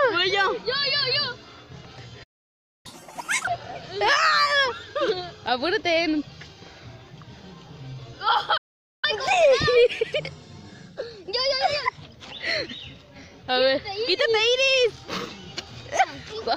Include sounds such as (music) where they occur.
¡Voy eh. (laughs) yo! ¡Yo, yo, yo! ¡Ah! ¡Apúrate! ¡Ay, cómo ¡Yo, yo, yo, yo yo yo yo yo a ver, quítate Iris.